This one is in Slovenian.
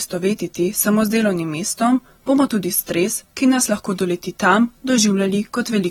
poistovetiti samo z delovnim mestom, bomo tudi stres, ki nas lahko doleti tam, doživljali kot